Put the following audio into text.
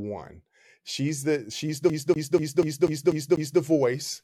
one she's the she's the voice.